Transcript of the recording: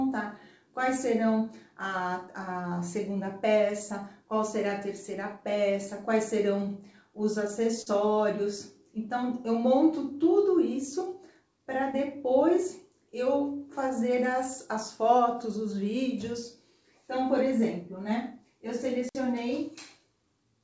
montar, quais serão a, a segunda peça, qual será a terceira peça, quais serão os acessórios. Então, eu monto tudo isso para depois eu fazer as, as fotos, os vídeos. Então, por exemplo, né? Eu selecionei